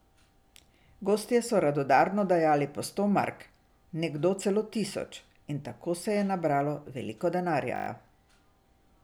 Gostje so radodarno dajali po sto mark, nekdo celo tisoč, in tako se je nabralo veliko denarja.